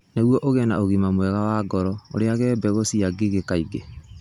Nĩguo ũgĩe na ũgima mwega wa ngoro, ũrĩage mbegũ cia ngigĩ kaingĩ.